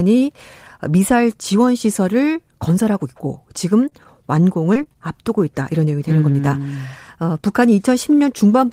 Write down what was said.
미사일 지원 시설을 건설하고 있고 지금 완공을 앞두고 있다 이런 내용이 되는 음. 겁니다. 어, 북한이 2010년 중반부터